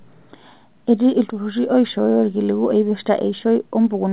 Etii iltururi oishooyo ilkiliku oipirta eishoi oo mpukunot